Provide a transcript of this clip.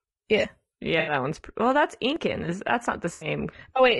Yeah. Yeah, that one's. Pre- well, that's Incan. Is that's not the same? Oh wait,